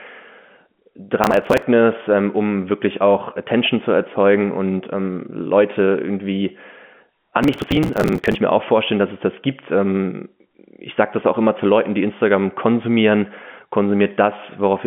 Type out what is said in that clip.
Dramaerzeugnis, ähm, um wirklich auch Attention zu erzeugen und ähm, Leute irgendwie an mich zu ziehen. Ähm, könnte ich mir auch vorstellen, dass es das gibt. Ähm, ich sage das auch immer zu Leuten, die Instagram konsumieren. Konsumiert das, worauf ihr